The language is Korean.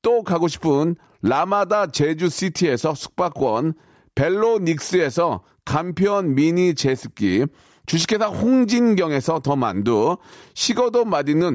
또 가고 싶은 라마다 제주시티에서 숙박권, 벨로닉스에서 간편 미니 제습기, 주식회사 홍진경에서 더 만두, 식어도 맛있는